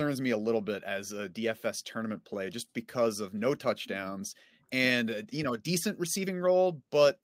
me a little bit as a DFS tournament play just because of no touchdowns and you know a decent receiving role, but